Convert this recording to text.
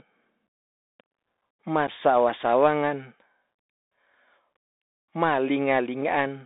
mas sawa- sawangan, ma linga- lingaan,